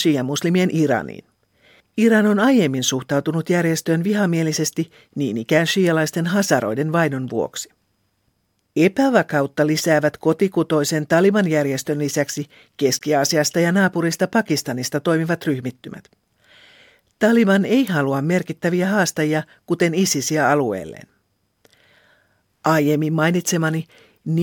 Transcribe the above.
shia-muslimien Iraniin. Iran on aiemmin suhtautunut järjestöön vihamielisesti niin ikään shialaisten hasaroiden vainon vuoksi. Epävakautta lisäävät kotikutoisen Taliban-järjestön lisäksi Keski-Aasiasta ja naapurista Pakistanista toimivat ryhmittymät. Taliban ei halua merkittäviä haastajia, kuten ISISiä alueelleen. Aiemmin mainitsemani